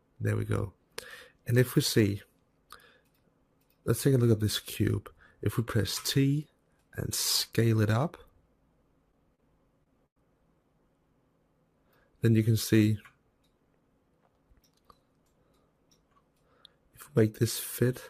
There we go. And if we see, let's take a look at this cube. If we press T and scale it up, then you can see if we make this fit